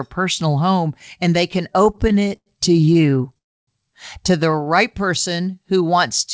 personal home and they can open it to you, to the right person who wants